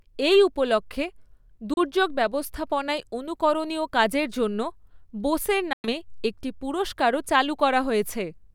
এই উপলক্ষে, দুর্যোগ ব্যবস্থাপনায় অনুকরণীয় কাজের জন্য বোসের নামে একটি পুরস্কারও চালু করা হয়েছে।